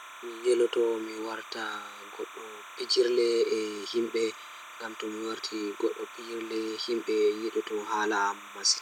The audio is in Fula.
Mi yeloto mi warta So tawii miɗo waɗa jaɓde kala ngal ɗiɗi, mi waɗataa jaɓde waɗude hakiliɓe ngoni ndee o waawataa heɓa njammbude ngal fiyaangu ngam miɗo waawataa njiddude ngal waawde. Kadi miɗo waɗataa njammbude fiyaangu ngam njiddude moƴƴaare ngoni baɗɗo